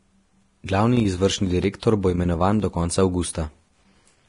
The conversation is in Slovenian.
Glavni izvršni direktor bo imenovan do konca avgusta.